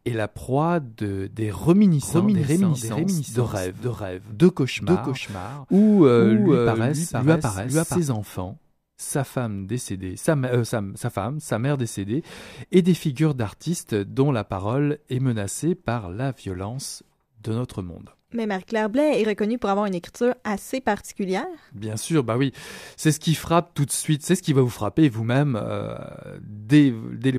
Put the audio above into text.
est la proie de, des, réminiscences, des réminiscences de rêves, de cauchemars, où euh, lui, paraissent, lui apparaissent ses enfants, sa femme décédée, euh, sa, femme, sa mère décédée, et des figures d'artistes dont la parole est menacée par la violence de notre monde. Mais Marie-Claire Blais est reconnue pour avoir une écriture assez particulière. Bien sûr, bah oui. C'est ce qui frappe tout de suite, c'est ce qui va vous frapper vous-même euh, dès, les